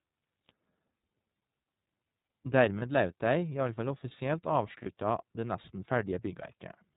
Dermed laut dei - i alle fall offisielt - avslutta det nesten ferdige byggverket.